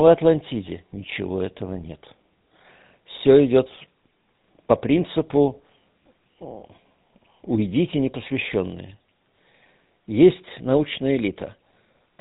Атлантиде ничего этого нет. Все идет по принципу «уйдите непосвященные». Есть научная элита –